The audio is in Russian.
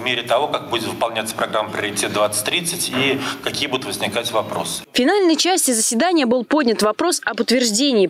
мере того, как будет выполняться программа «Приоритет 2030» и какие будут возникать вопросы. В финальной части заседания был поднят вопрос об утверждении